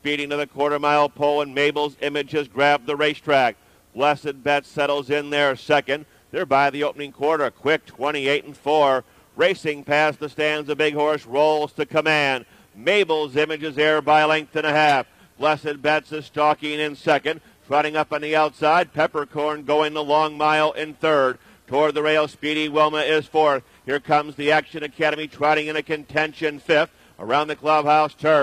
speeding to the quarter mile pole, and Mabel's image has grabbed the racetrack. Blessed Bet settles in there second. They're by the opening quarter, a quick 28 and 4. Racing past the stands, the big horse rolls to command. Mabel's images air by a length and a half. Blessed Bets is stalking in second. Trotting up on the outside, Peppercorn going the long mile in third. Toward the rail, Speedy Wilma is fourth. Here comes the Action Academy trotting in a contention fifth. Around the clubhouse turn.